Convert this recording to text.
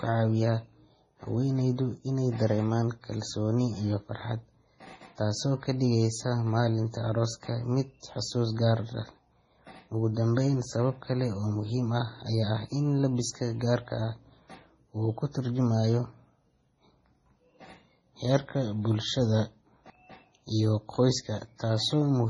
ka caawiyaa haweneyda inay dareemaan kalsooni iyo farxad, taasoo ka dhigaysa maalinta arooska mid xusuus gaar ah leh. Ugu dambeyn, sabab kale oo muhiim ah ayaa ah in labiska gaarka ahi uu ka turjumayo heerka bulshada iyo qoyska, taasoo